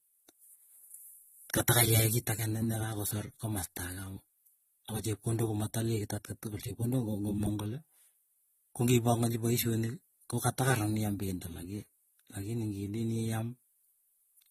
kataka iae kiit agee nekakosor komasta agee amuu. Akot chepkondok komatalekit atkatugul chepkondok ngomong kole kongipanganchi paisyoniki, ko katakaran iam pendo lakini, lakini ngilen iam